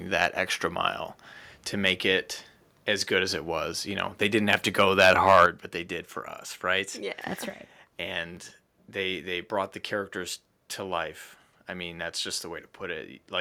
that extra mile to make it as good as it was. You know, they didn't have to go that hard, but they did for us, right? Yeah, that's right. And they they brought the characters to life. I mean, that's just the way to put it.